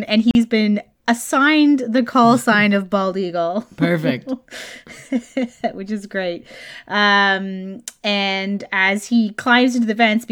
and he's been assigned the call sign of bald eagle perfect which is great um and as he climbs into the vents